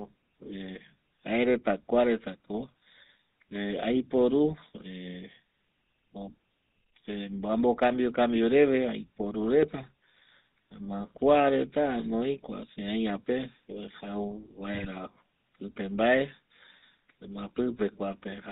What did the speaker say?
jokgüi ko aiporu ˂hesitation˃ amobocambio cambio reve aiporu reta jaema kua reta anoi kua se aia pe jau vaera pupe vae jaema pupe vae kua